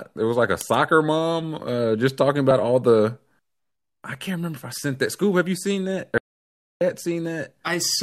It was like a soccer mom, uh, just talking about all the. I can't remember if I sent that. Scoob, have you seen that? Or chat seen that? I